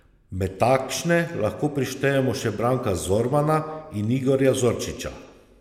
Med takšne lahko prištejemo še Branka Zormana in Igorja Zorčiča.